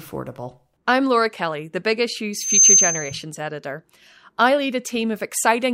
affordable. I'm Laura Kelly, the Big Issues Future Generations editor. I lead a team of exciting